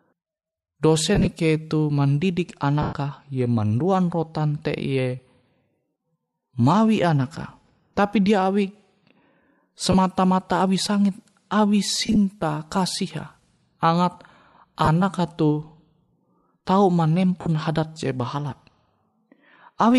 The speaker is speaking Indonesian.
dosen ke itu mendidik anakah ye manduan rotan te ye mawi anakah tapi dia awi semata-mata awi sangit awi cinta kasih angat anak itu tahu manempun hadat je bahalat. Awi